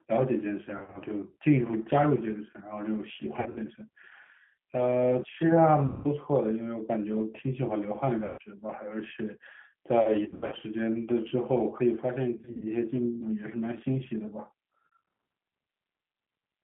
了解健身，然后就进入加入健身，然后就喜欢健身，呃，其实还蛮错的，因为我感觉我挺喜欢流汗的觉吧，而且在一段时间的之后，可以发现自己的一些进步，也是蛮欣喜的吧。